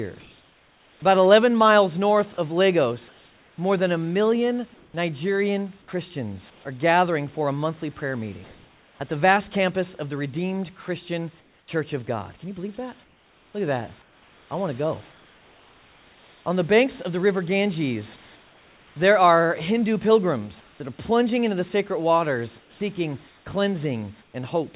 years. About 11 miles north of Lagos, more than a million Nigerian Christians are gathering for a monthly prayer meeting at the vast campus of the Redeemed Christian Church of God. Can you believe that? Look at that. I want to go. On the banks of the river Ganges, there are Hindu pilgrims that are plunging into the sacred waters seeking cleansing and hope.